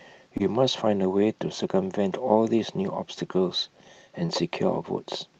we must find A way to circumvent all these new obstacles and secure our votes